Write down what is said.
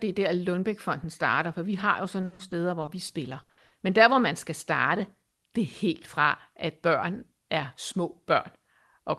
det er der, Lundbækfonden starter, for vi har jo så nogle steder, hvor vi spiller. Men der, hvor man skal starte, det er helt fra, at børn er små børn og